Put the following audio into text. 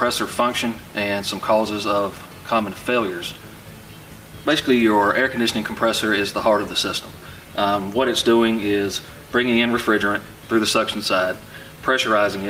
compressor function and some causes of common failures. Basically your air conditioning compressor is the heart of the system. Um, what it's doing is bringing in refrigerant through the suction side, pressurizing it,